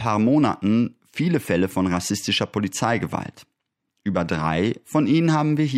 paar Monaten viele Fälle von rassistischer Polizeigewalt. Über drei von ihnen haben wir hier